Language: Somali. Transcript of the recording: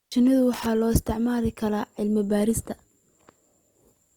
Shinnida waxaa loo isticmaali karaa cilmi baarista